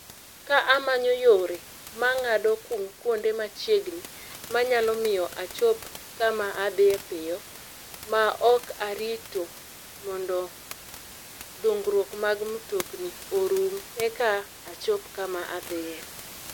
ka amanyo yore mangado kuonde machiegni manyalo miyo achop kama adhie piyo maok arito mondo dhungruok mag mtokni orum eka achop kama adhie